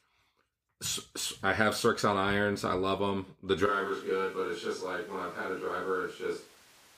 I have on irons. I love them. The driver's good, but it's just like when I've had a driver, it's just,